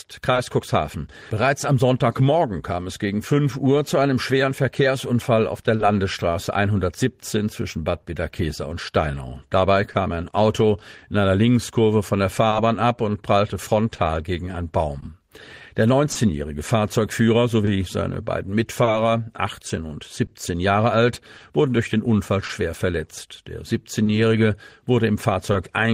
Kreis Cuxhaven. Bereits am Sonntagmorgen kam es gegen 5 Uhr zu einem schweren Verkehrsunfall auf der Landesstraße 117 zwischen Bad Bederkesa und Steinau. Dabei kam ein Auto in einer Linkskurve von der Fahrbahn ab und prallte frontal gegen einen Baum. Der 19-jährige Fahrzeugführer sowie seine beiden Mitfahrer, 18 und 17 Jahre alt, wurden durch den Unfall schwer verletzt. Der 17-jährige wurde im Fahrzeug